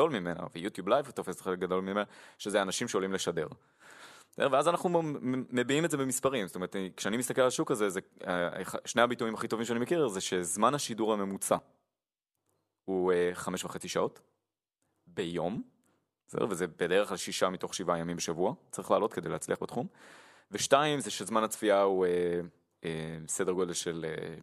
ממנה, ויוטיוב לייב תופסת חלק גדול ממנה, שזה אנשים שעולים לשדר. ואז אנחנו מביעים את זה במספרים, זאת אומרת, כשאני מסתכל על השוק הזה, זה, אה, שני הביטויים הכי טובים שאני מכיר זה שזמן השידור הממוצע הוא אה, חמש וחצי שעות ביום, בסדר? וזה בדרך כלל שישה מתוך שבעה ימים בשבוע, צריך לעלות כדי להצליח בתחום, ושתיים זה שזמן הצפייה הוא אה, אה, סדר גודל של אה,